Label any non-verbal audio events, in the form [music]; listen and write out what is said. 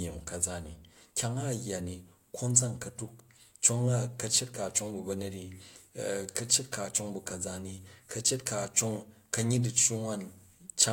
nagini ka̱za. Kyang a, a yya ni kozan katuk cong a, ka̱ yet ka a cong bu banjej ni [hesitation] kaeyet ka a cong kanyyi diccu nwan ni cam